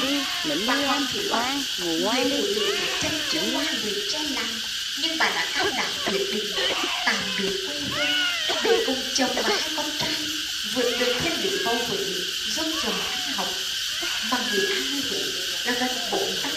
bà Hoàng Thị Loan người phụ nữ chân trứng hoa người che làng nhưng bà đã cao đẳng tuyệt đỉnh được quê hương để cùng chồng và hai con trai vượt được thiên địa bao vị giúp chồng ăn học bằng vì an như vậy là gần 400